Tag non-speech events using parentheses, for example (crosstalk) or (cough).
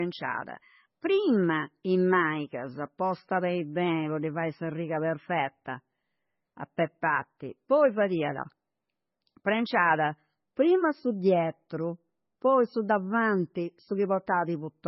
prenciat prima i' manigas postas beni beni po ddi fai sa riga perfetta, a pe' parti, poi fadiat (hesitation) prenciat primu su dietru poi su davanti, su chi portat i'